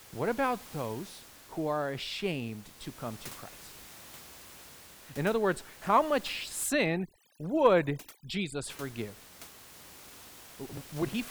what about those who are ashamed to come to Christ? In other words, how much sin would Jesus forgive? Would he